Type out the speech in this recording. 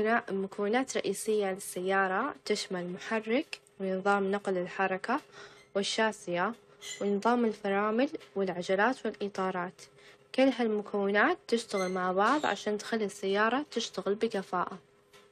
-المكا-المكونات رئيسية للسيارة تشمل محرك ونظام نقل الحركة والشاسية ونظام الفرامل والعجلات والإطارات كل هالمكونات تشتغل مع بعض عشان تخلي السيارة تشتغل بكفاءة.